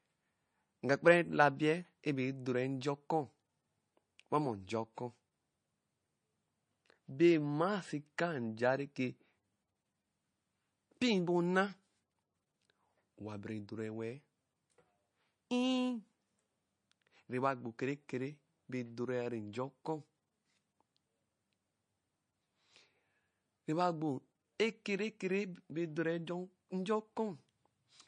Mga kpara elabie ebe dorɛ nja ɔkɔ owa mɔ nja ɔkɔ, bɛ mmasi akaa njas reke mpii ebo-onna, o-wa bere dora wɛɛ. Err. newa gbo kere kesre bɛ doriari nja ɔkɔ. Nɛ wa gbo ekere kere bɛ dorɛ nja ɔkɔ.